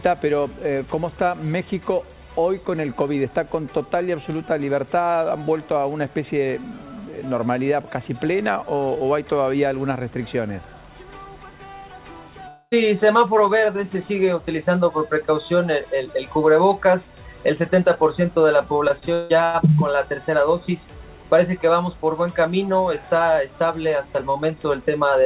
pero eh, ¿cómo está México hoy con el COVID? ¿Está con total y absoluta libertad? ¿Han vuelto a una especie de normalidad casi plena o, hay todavía algunas restricciones? Sí, semáforo verde se sigue utilizando por precaución el, cubrebocas. El 70% de la población ya con la tercera dosis. Parece que vamos por buen camino. Está estable hasta el momento el tema de